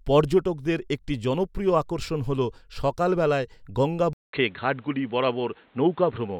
পর্যটকদের একটি জনপ্রিয় আকর্ষণ হল সকালবেলায় গঙ্গাবক্ষে ঘাটগুলি বরাবর নৌকাভ্রমণ।